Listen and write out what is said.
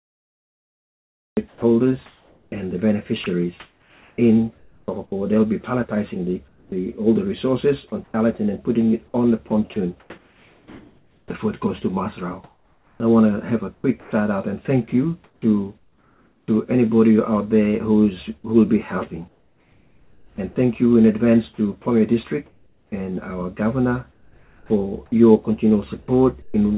stakeholders and the beneficiaries in Kokopo. They'll be palletizing the, the, all the resources on pallets and then putting it on the pontoon before it goes to Masrao. And I want to have a quick shout out and thank you to to anybody out there who's who will be helping. And thank you in advance to Pomio District and our governor for your continual support in,